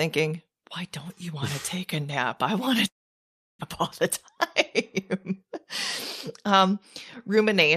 thinking why don't you want to take a nap i want to nap all the time um rumination